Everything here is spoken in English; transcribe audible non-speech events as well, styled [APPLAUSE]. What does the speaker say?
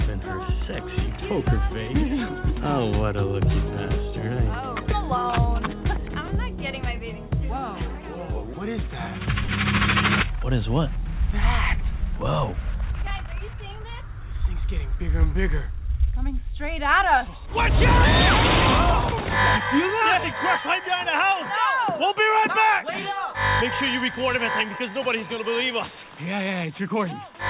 and her sexy poker face. [LAUGHS] oh, what a lucky bastard. Eh? Oh, alone. [LAUGHS] I'm not getting my bathing suit. Whoa. Whoa, what is that? What is what? Whoa. guys, are you seeing this? This thing's getting bigger and bigger. It's coming straight at us. Watch out! Did you feel that? Yeah, they crashed right behind the house. No! We'll be right Mom, back. Wait up! Make sure you record everything because nobody's gonna believe us. Yeah, yeah, it's recording. This